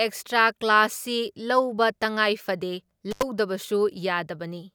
Extra ꯀ꯭ꯂꯥꯁꯤ ꯂꯧꯕ ꯇꯉꯥꯏ ꯐꯗꯦ, ꯂꯧꯗꯕꯁꯨ ꯌꯥꯗꯕꯅꯤ꯫